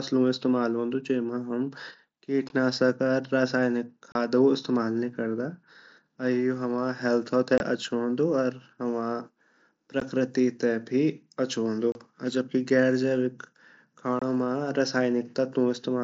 फसलु इस्तमाल वोंदु जेमा हम कीटनाशक अर रासायनिक खादों इस्तेमाल नी करदा यु हमा हेल्थ ते अछू वोंदु अर हमा प्रकृति ते भी अछू वोंदु अर जबकि गैर जैविक खांडो मा रासायनिक तत्वों इस्तेमाल